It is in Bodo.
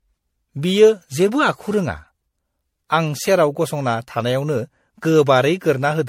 बियो जेबो आखु रोङा। आं सेराव गसंना थानायावनो गोबारै गोरना